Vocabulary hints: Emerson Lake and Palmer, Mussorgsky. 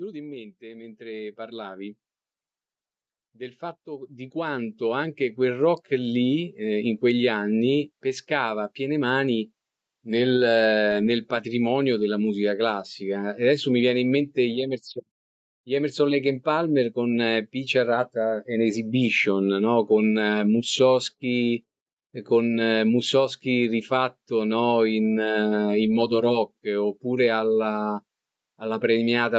venuto in mente mentre parlavi del fatto di quanto anche quel rock lì, eh, in quegli anni, pescava a piene mani nel, eh, nel patrimonio della musica classica. E Adesso mi viene in mente gli Emerson, gli Emerson Lake and Palmer con eh, Picture at an Exhibition, no? Con eh, Mussorgsky, eh, con eh, Mussorgsky rifatto, no? In, eh, in modo rock, oppure alla alla premiata